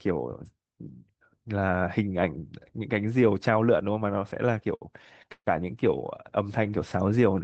kiểu là hình ảnh những cánh diều chao lượn đúng không mà nó sẽ là kiểu cả những kiểu âm thanh kiểu sáo diều